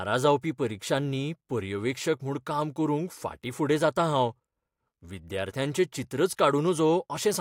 जावपी परिक्षांनी पर्यवेक्षक म्हूण काम करूंक फाटींफुडें जातां हांव. विद्यार्थ्यांचें चित्रच काडूं नजो अशें